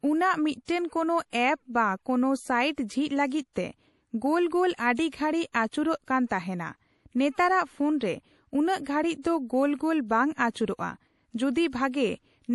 ᱩᱱᱟᱜ ᱢᱤᱫᱴᱮᱱ ᱠᱳᱱᱳ ᱮᱯᱥ ᱵᱟ ᱠᱳᱱᱳ ᱥᱟᱭᱤᱰ ᱡᱷᱤᱡ ᱞᱟᱜᱤᱫᱛᱮ ᱜᱳᱞ ᱜᱳᱞ ᱟᱹᱰᱤ ᱜᱷᱟᱹᱲᱤᱡ ᱟᱹᱪᱩᱨᱚᱜ ᱠᱟᱱ ᱛᱟᱦᱮᱱᱟ ᱾ ᱱᱮᱛᱟᱨᱟᱜ ᱯᱷᱳᱱ ᱨᱮ ᱩᱱᱟᱹᱜ ᱜᱷᱟᱲᱤᱡ ᱫᱚ ᱜᱳᱞ ᱜᱳᱞ ᱵᱟᱝ ᱟᱹᱪᱩᱨᱚᱜᱼᱟ᱾ ᱡᱩᱫᱤ ᱵᱷᱟᱹᱜᱤ